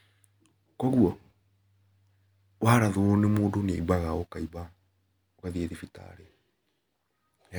koguo warathwo nĩ mũndũ nĩaimbaga ũkaimba, ũgathiĩ thibitarĩ, he